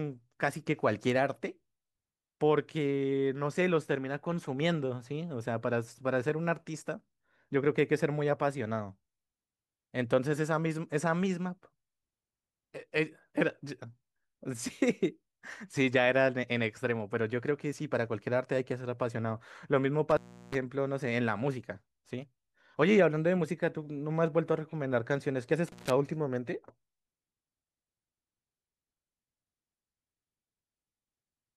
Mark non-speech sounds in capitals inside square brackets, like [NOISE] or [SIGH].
en casi que cualquier arte, porque, no sé, los termina consumiendo, ¿sí? O sea, para, s- para ser un artista, yo creo que hay que ser muy apasionado. Entonces, esa misma, esa misma, eh, eh, era- Sí, [LAUGHS] sí, ya era en, en extremo, pero yo creo que sí, para cualquier arte hay que ser apasionado. Lo mismo ejemplo, no sé, en la música, ¿sí? Oye, y hablando de música, tú no me has vuelto a recomendar canciones que has escuchado últimamente.